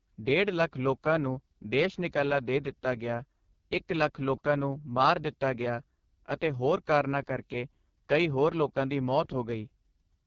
ਡੇਢ ਲੱਖ ਲੋਕਾਂ ਨੂੰ ਦੇਸ਼ ਨਿਕਾਲਾ ਦੇ ਦਿੱਤਾ ਗਿਆ, ਇੱਕ ਲੱਖ ਲੋਕਾਂ ਨੂੰ ਮਾਰ ਦਿੱਤਾ ਗਿਆ ਅਤੇ ਹੋਰ ਕਾਰਨਾਂ ਕਰਕੇ ਕਈ ਹੋਰ ਲੋਕਾਂ ਦੀ ਮੌਤ ਹੋ ਗਈ।